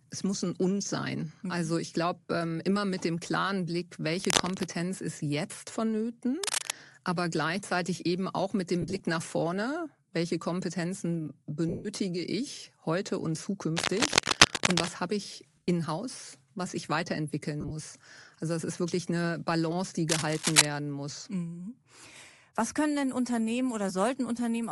es muss ein Und sein. Mhm. Also ich glaube, ähm, immer mit dem klaren Blick, welche Kompetenz ist jetzt vonnöten, aber gleichzeitig eben auch mit dem Blick nach vorne, welche Kompetenzen benötige ich heute und zukünftig und was habe ich in-house, was ich weiterentwickeln muss. Also es ist wirklich eine Balance, die gehalten werden muss. Mhm. Was können denn Unternehmen oder sollten Unternehmen